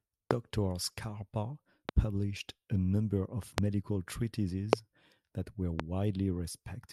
Doctor Scarpa published a number of medical treatises that were widely respected.